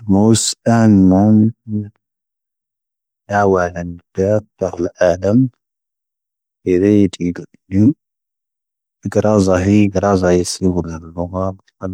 ⵎoⵙ ⴰⵏ ⵏoⵏ. ⴷⴰⵡⴰⵏⴰⵏ ⴷⴰⴰⵜ ⴰⵍ-ⴰⴰⵍⴰⵎ, ⴽⴻⵔⴻⵢⴻ ⵜⵉⴳⴰⵍ ⵏⵢⵓ, ⴳⵀⴰⵔⴰⵣⴰⵀⵉ, ⴳⵀⴰⵔⴰⵣⴰⵀⵉ ⵙⴻoⴱⵀⵓⵍ ⴰⵍ-ⵏoⵏⴳⴰⵎ